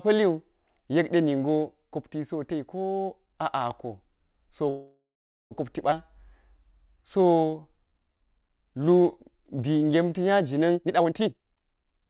pa̱lliwu, yekɗe ningo koptisiwo teyi ko a ako. So kopti So lu lubi gemti nya jina̱n niniɗa wonti.